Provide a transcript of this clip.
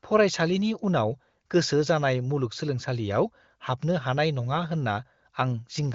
फरायसालिनि उनाव गोसो जानाय मुलुगसोलोंसालियाव हाबनो हानाय नङा होन्ना आं जिंगा